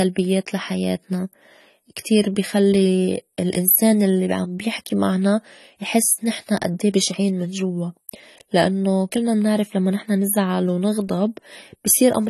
سلبيّات لا حياتنا كتير بي خلّي الإنسان الّي عم بيحكي معنا يحس نحن أدّي بشعين من جوّا لأنّو كلنا منعرف لمّا نحن نزعل ونغضب بي صير